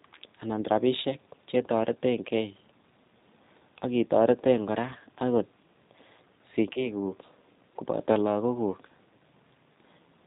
anan rabiisiek che toretenkei akitoreten kora akot sikikuk koboto lagokuk